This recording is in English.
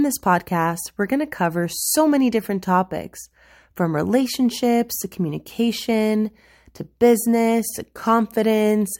this podcast, we're going to cover so many different topics from relationships to communication to business to confidence,